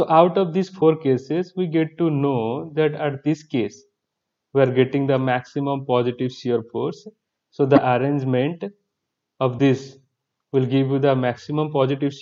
out of these four cases, we get to know that at this case, we are getting the maximum positive shear force. So the arrangement of this will give you the maximum positive